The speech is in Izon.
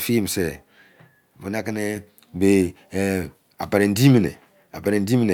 bona kini a bere endi mini,